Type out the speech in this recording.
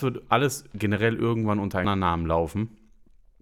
wird alles generell irgendwann unter einen anderen Namen laufen.